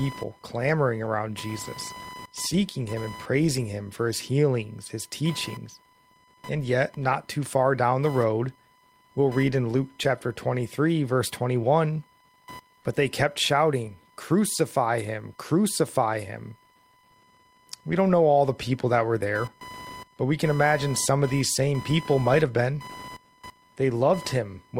people clamoring around Jesus, seeking him and praising him for his healings, his teachings. And yet, not too far down the road, we'll read in Luke chapter 23, verse 21 But they kept shouting, Crucify him, crucify him. We don't know all the people that were there. But we can imagine some of these same people might have been. They loved him when